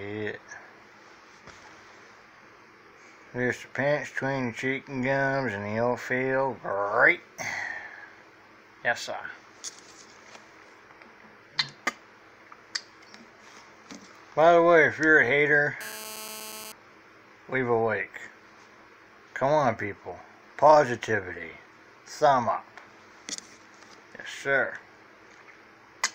Yeah. Just a pinch between the chicken gums and the old feel great. Yes, sir. By the way, if you're a hater, leave a like. Come on, people. Positivity. Sum up. Yes, sir.